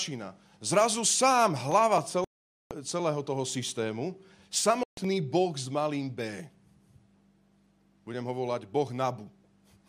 začína? Zrazu sám hlava celého, celého toho systému, samotný Boh s malým B. Budem ho volať Boh Nabu.